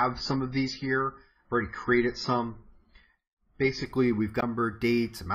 some of these here. I've already created some. Basically, we've got number, dates,